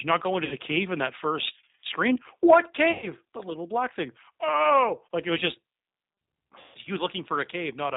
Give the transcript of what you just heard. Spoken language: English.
you not go into cave in that first screen? What cave? The little black thing. Oh, like it was just he was looking for a cave, not